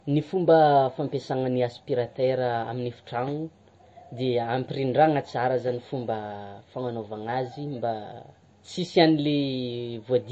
Ny fomba fampiasana ny aspiratera amin'ny efitrano de hampirindrana tsara zany fomba fagnanaovana azy mba tsisy anle